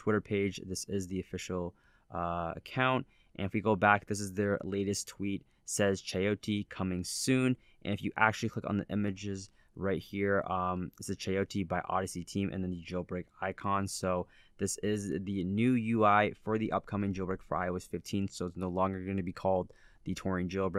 Twitter page, this is the official uh, account. And if we go back, this is their latest tweet says Cheyote coming soon. And if you actually click on the images right here, um, it's a Cheyote by Odyssey team and then the jailbreak icon. So this is the new UI for the upcoming jailbreak for iOS 15. So it's no longer going to be called the Taurine jailbreak